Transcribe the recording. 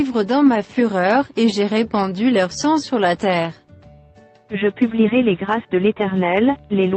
ivres dans ma fureur, et j'ai répandu leur sang sur la terre. Je publierai les grâces de l'Éternel, les